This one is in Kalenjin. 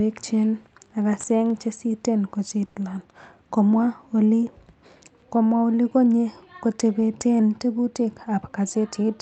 aweyken, akaseng chesiten kochilon."komwa olikonye koketepen teputik ak gazetit